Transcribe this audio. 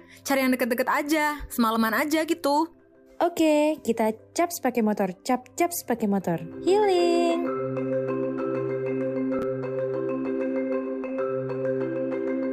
Cari yang deket-deket aja, semalaman aja gitu. Oke, kita cap pakai motor, cap cap pakai motor. Healing.